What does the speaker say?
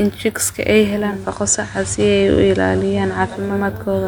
in chicks ay helaan nafaqo sax ah si ay u ilaaliyaan caafimaadkooda.